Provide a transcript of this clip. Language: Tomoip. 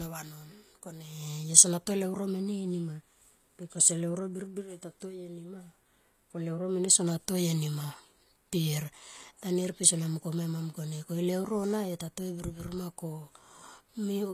vanon kone yosona to leuro mene nima lakos e leuro birbir yotatoi enama lo leuro mene yo sona toi enima per tanie per sona mungkomia ma mkone koe leuro na yotoi birbir ma ko yo